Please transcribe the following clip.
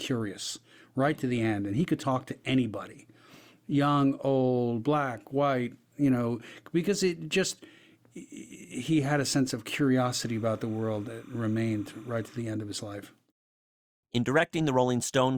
curious right to the end, and he could talk to anybody, young, old, black, white, you know, because it just he had a sense of curiosity about the world that remained right to the end of his life. In directing the Rolling Stone